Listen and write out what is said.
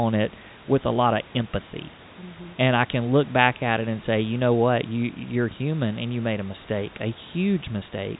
on it with a lot of empathy Mm-hmm. And I can look back at it and say, you know what, you you're human and you made a mistake, a huge mistake.